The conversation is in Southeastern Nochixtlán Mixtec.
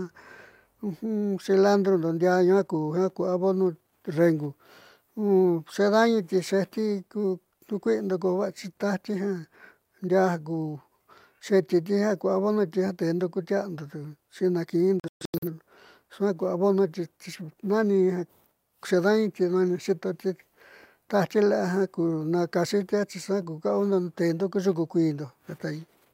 cilantrondo ndiaa ñuaa kuja ku abono rengu xeeda'añuuti xeejti ku niuukui'indo ko va'a xi taaxi ndiaá ja xeetiti ku abono te'endo ku tiaando chinakiindo cilantrondo suaa ku abonoti naani xeeda'añuti dúaani xiitoti tajti la'a ja ku naakaati te suaa te'endo ku yuku kuiindo.